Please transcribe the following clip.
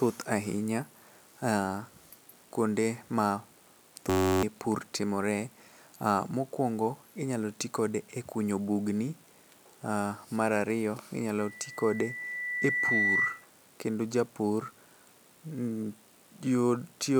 ahinya ah kuonde ma pur timore, Ah mokwongo inyalo tikode e kunyo bugni ah mar ariyo inyalo ti kode e pur kendo japur tiyo